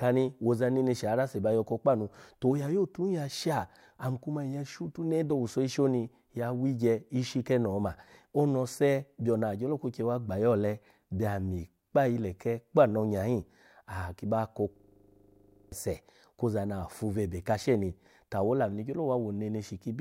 ni woza neshi har nse ba yeko kpa anu to oya yo out hin ya sha ami kuma ya shout nehe do owuso ishi oni ya wigye ishi keno oma onose byono agyo kwikye wa gbayi ole bya ami kpa ayileke kpa ano onya hin aha kiba koka ese kozani aha ma ese kozani aha fu bwebe kasha mita awolamu ni gyolo wo oneneshi ki